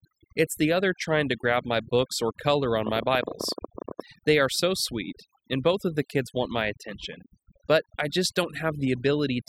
it's the other trying to grab my books or color on my Bibles. They are so sweet, and both of the kids want my attention, but I just don't have the ability to